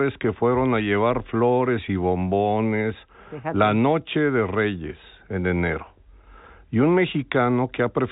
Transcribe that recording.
que fueron a llevar flores y bombones la noche de Reyes en enero. Y un mexicano que ha